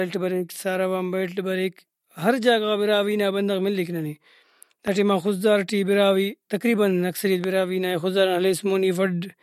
belt break Sarawan belt break ہر جاگہ غا براہوئی نا بندغ ملیک ننے دا ٹائما خضدار ٹی براہوئی تقریباً اکثریت براہوئی نائے خضداران ہلیس مونی وڈھ